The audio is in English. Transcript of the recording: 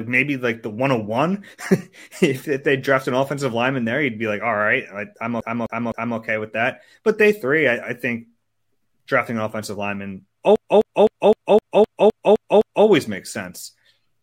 maybe like the 101. if, if they draft an offensive lineman there, you'd be like, all right, I, am okay with that. But day three, I, I think drafting an offensive lineman always makes sense